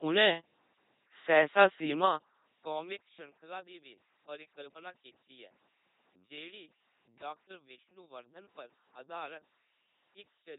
उʼनें सहसा सिम्हा कामिक श्रृंखला दी बी परिकल्पना कीती ऐ, जेह्‌‌ड़ी डॉ.विष्णुवर्धन पर अधारत इक